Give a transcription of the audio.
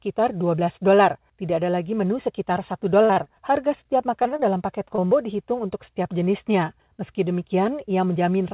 sekitar 12 dolar. Tidak ada lagi menu sekitar 1 dolar. Harga setiap makanan dalam paket kombo dihitung untuk setiap jenisnya. Meski demikian, ia menjamin